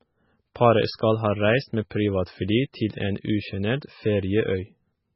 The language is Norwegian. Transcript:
Paret skal ha reist med privatfly til en usjenert ferieøy.